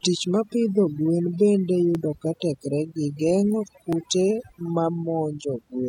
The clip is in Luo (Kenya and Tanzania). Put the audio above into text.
Jotich ma pidho gwen bende yudo ka teknegi geng'o kute ma monjo gwen.